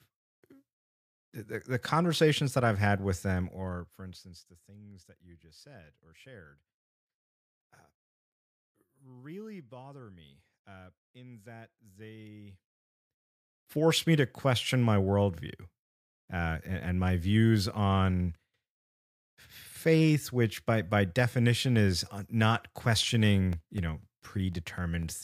the, the, conversations that I've had with them, or for instance, the things that you just said or shared, uh, really bother me uh, in that they force me to question my worldview uh, and, and, my views on faith, which by by definition is uh, not questioning, you know, predetermined